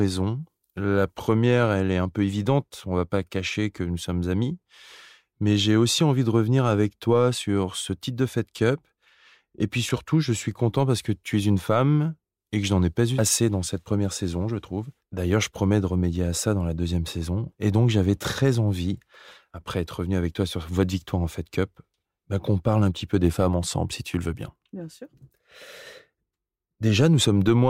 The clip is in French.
raisons. La première, elle est un peu évidente. On va pas cacher que nous sommes amis. Mais j'ai aussi envie de revenir avec toi sur ce titre de Fed Cup. Et puis surtout, je suis content parce que tu es une femme et que je n'en ai pas eu assez dans cette première saison, je trouve. D'ailleurs, je promets de remédier à ça dans la deuxième saison. Et donc, j'avais très envie, après être revenu avec toi sur votre victoire en Fed Cup, bah, qu'on parle un petit peu des femmes ensemble, si tu le veux bien. Bien sûr. Déjà, nous sommes deux mois